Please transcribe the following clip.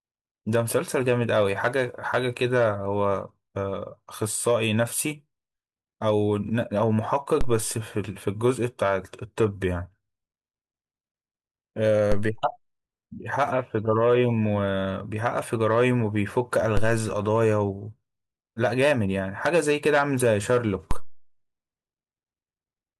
ده مسلسل جامد قوي حاجه حاجه كده هو اخصائي نفسي او ن- او محقق بس في ال- في الجزء بتاع الطب يعني آه، بيحقق بيحقق في جرائم وبيحقق في جرائم وبيفك الغاز قضايا و... لا جامد يعني حاجه زي كده عامل زي شارلوك